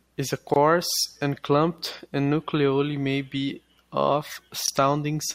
is coarse and clumped, and nucleoli may be of astounding